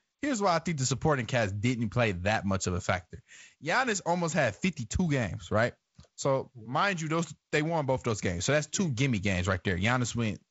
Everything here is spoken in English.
Here's why I think the supporting cast didn't play that much of a factor. Giannis almost had 52 games, right? So mind you, those they won both those games. So that's two gimme games right there. Giannis went